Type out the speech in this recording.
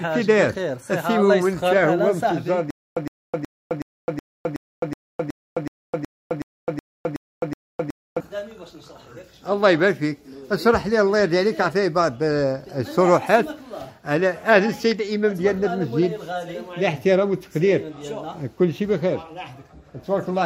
كي داير السي مؤمن حتى هو التجار ديال باش نشرح لك الله يبارك فيك اشرح لي الله يرضي عليك عطيه بعض الشروحات على اهل السيد الامام ديالنا المسجد الاحترام والتقدير كل شيء بخير تبارك الله